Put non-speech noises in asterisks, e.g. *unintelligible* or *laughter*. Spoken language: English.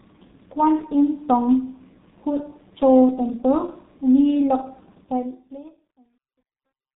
Kwan Im Thong Hood Cho Temple Wheelock *unintelligible* Place and Petain